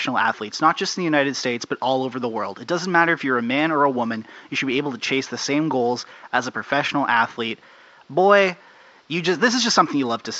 athletes, not just in the United States, but all over the world. It doesn't matter if you're a man or a woman, you should be able to chase the same goals as a professional athlete. Boy, you just this is just something you love to